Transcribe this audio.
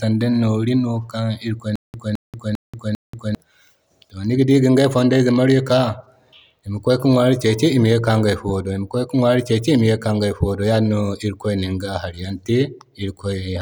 sanda innori no kan irikoy To naga di iga igay fodoze maryo ka ima kway ka iga nwari keki ima ya kika igay fuwo do. Yadin no irikoy niga hariyante, irikoya